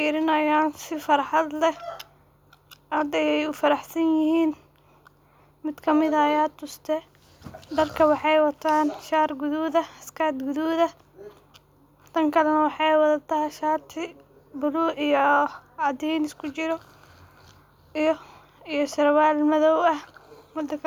sii farxad leeh, aad ayay ufaraxsanyihin mid kamid ah aya tuste darka waxay watan shar gadud eh iyo skart gadud eh, tankale nah waxay wadata shati blue iyo caadin iskujiro, iyo sarwal madow ah midi